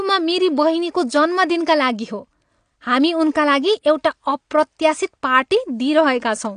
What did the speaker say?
मेरी बहिनीको जन्मदिनका लागि हो। हामी उनका लागि एउटा अप्रत्याशित पार्टी दिइरहेका छौँ।